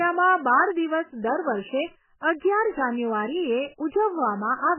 બાળ દિવસ દર વર્ષે અગિયાર જાન્યુઆરીએ ઉજવવામાં આવે